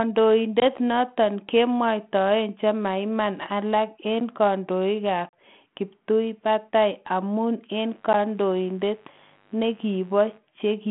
Kondoidet noton kemwaitaen chemaiman alak eng kondoik kap kiptubatai amun eng kodoinatet nekibo